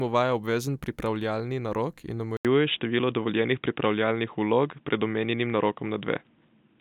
uvaja obvezen pripravljalni narok in omejuje število dovoljenih pripravljalnih vlog pred omenjenim narokom na dve.